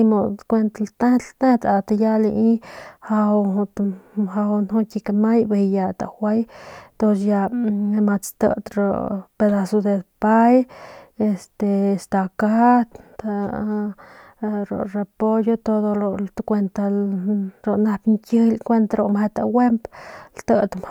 mu ma ltet ltet mjau jut kamay bijiy ya tajuay ntuns ya ma tsatit ru pedazo de dapay este stakat ru repollo todo ru kuent ru nep nkijily ru meje taguemp latit